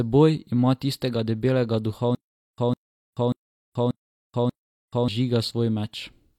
seboj ima tistega debelega duhovniškega zažiga svoj meč.